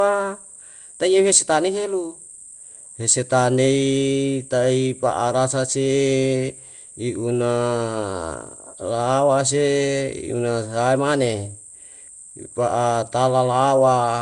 tai eu hesi tanei helu, hese tanei, ta'i pa'arasa se i una lawa se, i una sahae mane. Ipa'a talalawa,